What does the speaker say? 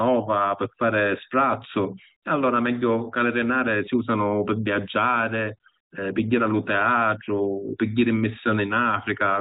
nova pi fari sfrazzu e allura megghiu ca li dinari si usanu pi viaggiari, pi jiri a lu teatru, pi jiri ‘n missioni in Africa